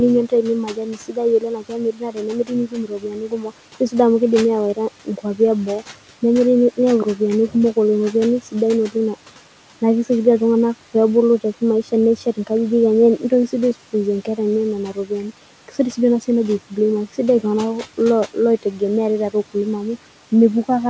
majani sidai naa edim anoto eropiani sidain naa kidimi awaita enkwapii eboo nemiri niyau eropiani sidain oleng naa kisaidia iltung'ana pee ebulu tee kimaanisha neshet nkajijik enye nitoki aifunzayie enkera enye Nena ropiani kisidai sii iltung'ana loitegemea ate tiatua ukulima amu mepukoo aikata